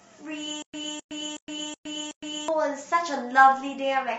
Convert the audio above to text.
freezing oh such a lovely day I'm like